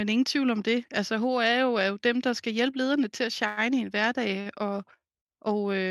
men ingen tvivl om det. Altså HR er jo, er jo dem, der skal hjælpe lederne til at shine i en hverdag og og